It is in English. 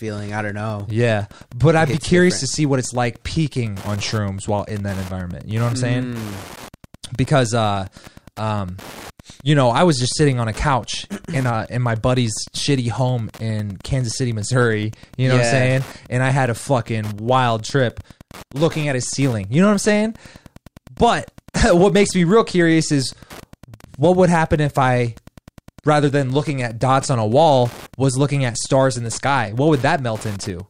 feeling. I don't know. Yeah, but it I'd be curious different. to see what it's like peaking on shrooms while in that environment. You know what I'm saying? Mm. Because, uh, um, you know, I was just sitting on a couch in uh, in my buddy's shitty home in Kansas City, Missouri. You know yeah. what I'm saying? And I had a fucking wild trip looking at his ceiling. You know what I'm saying? But what makes me real curious is what would happen if I rather than looking at dots on a wall was looking at stars in the sky. What would that melt into?